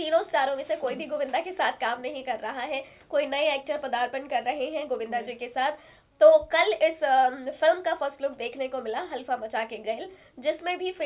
तीनों स्टारों में से कोई भी गोविंदा के साथ काम नहीं कर रहा है कोई नए एक्टर पदार्पण कर रहे हैं गोविंदा जी के साथ तो कल इस फिल्म का फर्स्ट लुक देखने को मिला हल्फा मचा के गहल जिसमें भी